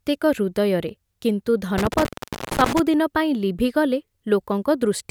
ପ୍ରତ୍ୟେକ ହୃଦୟରେ, କିନ୍ତୁ ସବୁଦିନ ପାଇଁ ଲିଭିଗଲେ ଲୋକଙ୍କ ଦୃଷ୍ଟିରୁ